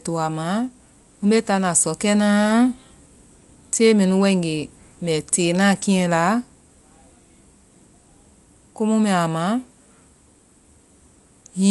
to a maã, ŋ bée táana sɔkɛ naã, tee mɛmu wai ŋgée ŋmbɛ teena keɛ laa komu ŋmbɛ a maã,